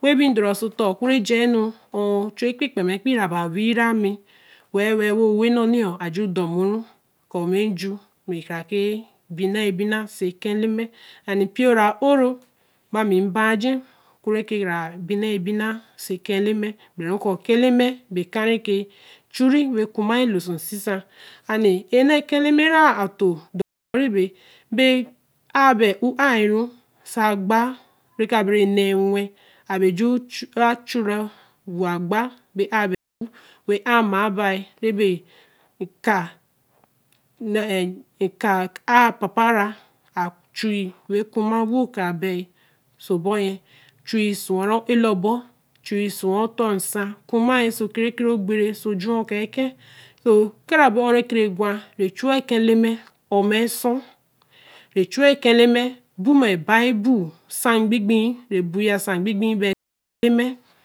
weii bi tor ta sō tor Ōkire jāa nu ōōō cluu epeii kpa mana kpeii bāa weii re mii we-weli wen weii-nu aju dor mōoru kur mii ju mma ka ke yi ēbiennayi ebiénna ōso eken eleme and npoo āōru bāa mii ebaa-aye ōkurēe ka binnaā binna oso eken eleme-bēa eken-re chure wen kumāa lōosōosie Saa and ii enne ken eleme ra āto dor gab re kabere nne nwen abēereju āchure wōo gba bāa āa ōou wen āa-mana bāa re bēe kāa aā papa-re āchuyi wen kumāa ewōo ka bayi sōo obor yēeh chuyi suwara eláa obor chuyi suwara O⁰ tor nsan kuma sōo kere kere ogbere ōso ojuwaā ken, kāra bor ōrn re ke re gwāre chuwāa ken eleme O⁰ mmēe Osuo re-chu ken eleme bōl mma e-bible. nsan gbin-gbin re buyiya nsan gbun-gbin bāa eleme.